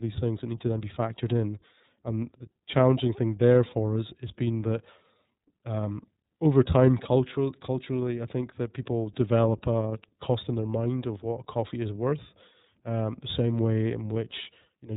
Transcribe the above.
these things that need to then be factored in. And the challenging thing there for us has been that um, over time, cultural, culturally, I think that people develop a cost in their mind of what coffee is worth. Um, the same way in which you know